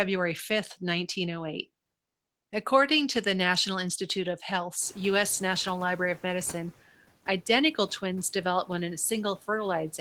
February 5th, 1908. According to the National Institute of Health's U.S. National Library of Medicine, Identical twins develop when a single fertilized